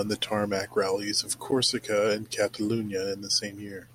the tarmac rallies of Corsica and Catalunya in the same year.